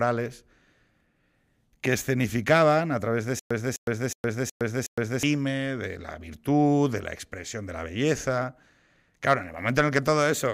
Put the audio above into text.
morales que escenificaban a través de ese sublime, de la virtud, de la expresión de la belleza. Claro, en el momento en el que todo eso